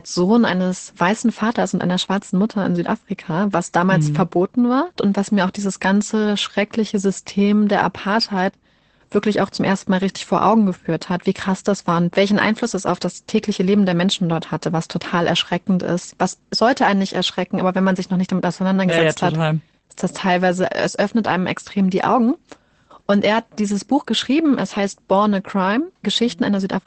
Sohn eines weißen Vaters und einer schwarzen Mutter in Südafrika, was damals mhm. verboten war und was mir auch dieses ganze schreckliche System der Apartheid wirklich auch zum ersten Mal richtig vor Augen geführt hat, wie krass das war und welchen Einfluss es auf das tägliche Leben der Menschen dort hatte, was total erschreckend ist. Was sollte einen nicht erschrecken, aber wenn man sich noch nicht damit auseinandergesetzt ja, ja, hat, ist das teilweise, es öffnet einem extrem die Augen. Und er hat dieses Buch geschrieben, es heißt Born a Crime, Geschichten einer